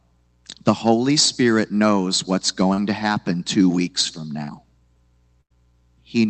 the Holy Spirit knows what's going to happen two weeks from now. He